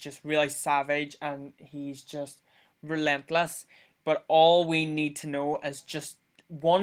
just really savage and he's just relentless. But all we need to know is just one